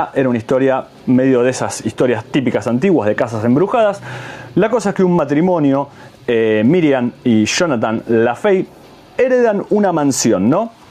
era una historia medio de esas historias típicas antiguas de casas embrujadas. La cosa es que un matrimonio, eh, Miriam y Jonathan LaFey heredan una mansión, ¿no?